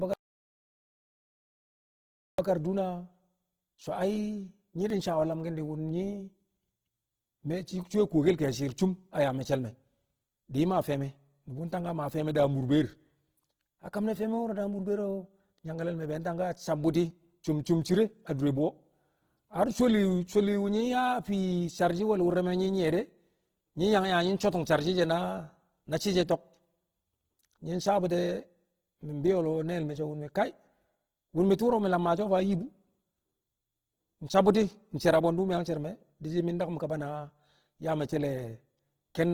Abakar Abakar Duna so̱ nyi̱ di̱ sawe̱ lamki̱n di̱ wo̱m nyi̱ mi̱ shi̱ we̱ kuwo̱kel ke̱e̱shi̱ shi̱i̱r cum a yaa me̱cce̱l me̱ di̱ nyi̱ maa fe̱e̱me̱ nu̱bu̱ ntangka maa fe̱e̱me̱ daam burbeer a kam ne̱ maa fe̱e̱me̱ wo̱ro̱ daam burbe̱er wu̱ nyangkale̱ le̱ me̱ ntangka sabu̱ti̱ we̱l cum cire a dur bwuyen har sholi sholi wu̱ nyi̱ yaa fii sarki̱n we̱l wu̱r re̱ me̱ nyi̱ nyi̱ye̱ de̱ nyi̱ yang yaa nyi̱ sotin sarki̱ she̱ na she̱ shi̱ to̱k nyi̱ sabu̱ti̱ mi̱ bi̱yo̱ a lo̱o̱ ne̱e̱l me̱ so̱ kai wo̱m mi̱ tu̱ro̱ mi̱ lam maasho̱ fa nyi bu̱ nsabu̱ti̱ nshe̱r a bwe̱ndu̱ mi̱ yang she̱ru̱m e̱ di̱ shi̱ mi̱ daku̱m kaba na yaa mecce̱l le̱ ke̱n